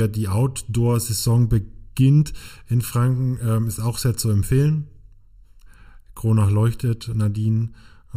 die Outdoor-Saison beginnt in Franken, ähm, ist auch sehr zu empfehlen. Kronach leuchtet, Nadine